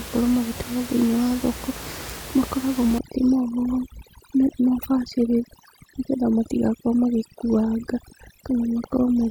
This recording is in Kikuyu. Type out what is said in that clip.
marakorwo magĩtwarwo thĩinĩ wa thoko, makoragwo makĩmoha ũũ na ũbacĩrĩru, nĩgetha matigakorwo magĩkuanga kana makorwo